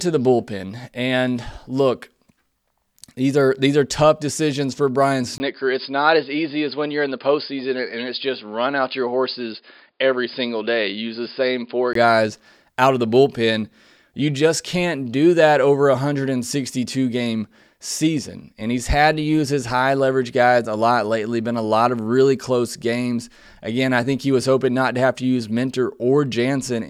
the bullpen and look. These are these are tough decisions for Brian Snitker. It's not as easy as when you're in the postseason and it's just run out your horses every single day. Use the same four guys out of the bullpen. You just can't do that over a 162 game season. And he's had to use his high leverage guys a lot lately, been a lot of really close games. Again, I think he was hoping not to have to use Minter or Jansen